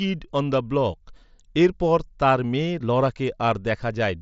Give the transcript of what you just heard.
Kid on the Block" এর পর তার মেয়ে লরাকে আর দেখা যায়নি।